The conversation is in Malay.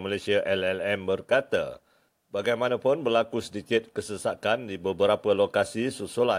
Malaysia LLM berkata, bagaimanapun berlaku sedikit kesesakan di beberapa lokasi susulan